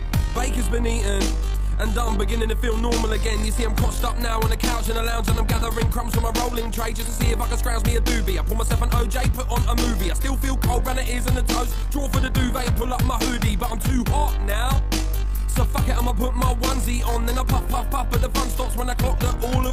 been eaten. And I'm beginning to feel normal again You see I'm crossed up now on the couch in the lounge And I'm gathering crumbs from a rolling tray Just to see if I can scrounge me a doobie I pull myself an OJ, put on a movie I still feel cold ran it ears and the toes Draw for the duvet and pull up my hoodie But I'm too hot now so fuck it, I'ma put my onesie on Then I puff, puff, puff But the fun stops when I clock that all of